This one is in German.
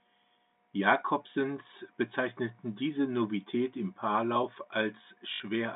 Jacobsens bezeichneten diese Novität im Paarlauf als